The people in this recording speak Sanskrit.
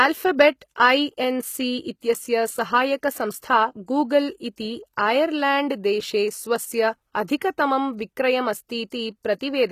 Alphabet Inc. इत्यस्य सहायक संस्था गूगल् इति ऐर्लैण्ड् देशे स्वस्य अधिकतमं विक्रयमस्तीति प्रतिवेदयति।